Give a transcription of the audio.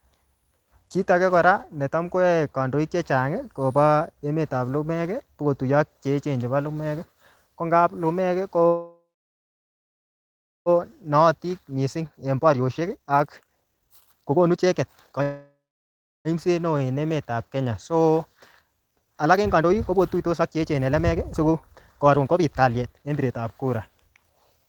Kit age kora, netam koae kandoik chechang kobo emetap lumek, sikutuyo ak che echen chebo lumek, ko ngap lumek ko naatin missing en bariosiek ak kokonu icheket kaimset neoo en emetap Kenya. So alak en kandoik, kobotuitos ak che echen en lemek, siko karon kobit kalyet en piretap kura.